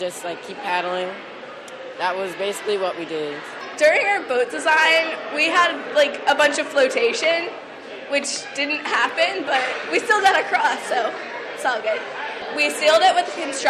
just like keep paddling. That was basically what we did. During our boat design, we had like a bunch of flotation, which didn't happen, but we still got across, so it's all good. We sealed it with construction